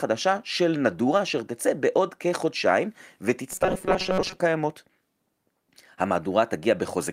חדשה של נדורה אשר תצא בעוד כחודשיים ותצטרף לשלוש הקיימות. המהדורה תגיע בחוזק